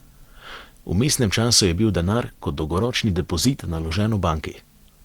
V vmesnem času je bil denar kot dolgoročni depozit naložen v banki.